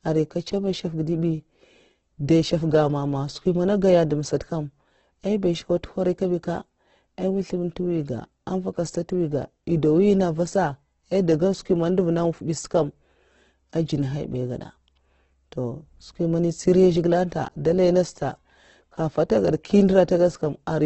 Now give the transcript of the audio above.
arai nka nchamai nshaffga dibi dai nshaff ga amama. skwimana ah gaya dhumsata kam ai nyiba nshka ntu nhwari kabi kam, ah ngwozlem n'twiga ava stad n ntwi ga eh dow nwin nenga avasa ai ndwo gan skwi man n'ndev nenga n nwuffa bis kam ah dzunhaii bay eh gada to skwi man èh tsiri ya zhigil en'nta, dalai nasa kafi nta gad nkyi ndura tagadsa kam arai